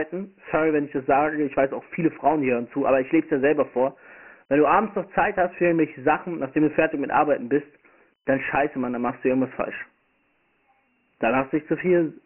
Arbeiten, sorry, wenn ich das sage, ich weiß auch viele Frauen hier hören zu, aber ich lebe es ja selber vor. Wenn du abends noch Zeit hast für irgendwelche Sachen, nachdem du fertig mit Arbeiten bist, dann scheiße Mann, dann machst du irgendwas falsch. Dann hast du dich zu viel